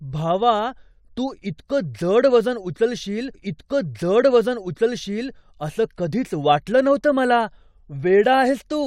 भावा! तू इतकं जड वजन उचलशील असं कधीच वाटलं नव्हतं मला, वेडा आहेस तू!